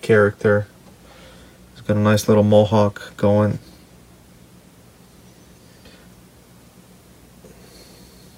character. He's got a nice little mohawk going.